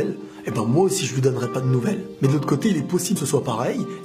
et eh ben moi aussi je lui donnerai pas de nouvelles. Mais de l'autre côté, il est possible ce soit pareil,